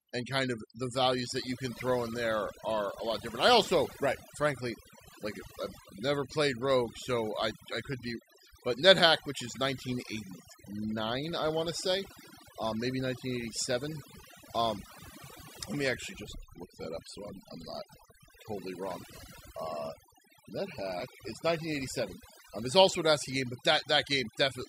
and kind of the values that you can throw in there are a lot different. I also, right, frankly, like I've, I've never played Rogue, so I I could be, but NetHack, which is 1989, I want to say, um, maybe 1987. Um, let me actually just look that up, so I'm I'm not totally wrong. Uh, NetHack is 1987. Um, it's also an ASCII game, but that that game definitely